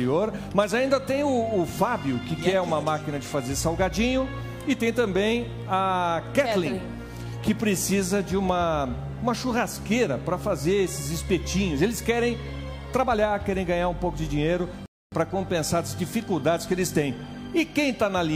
anterior, mas ainda tem o, o Fábio, que quer uma máquina de fazer salgadinho, e tem também a Kathleen, Kathleen. que precisa de uma uma churrasqueira para fazer esses espetinhos. Eles querem trabalhar, querem ganhar um pouco de dinheiro para compensar as dificuldades que eles têm. E quem está na linha